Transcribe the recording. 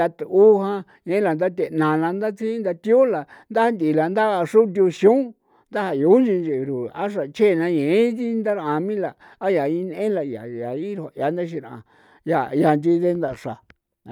ndat'u jan yen la ndathe'na na ndathi nda tiola ndant'ila ndaxruthu xiun ndayun nchi nche ru a xra chena yeti ndar'an mila a yaa i n'en la ya ya irjo yaa ndaxi r'an ya ya nchi ndaxra.